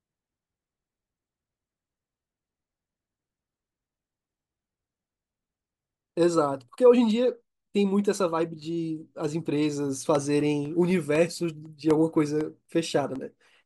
Exato, porque hoje em dia tem muito essa vibe de as empresas fazerem universos de alguma coisa fechada, né?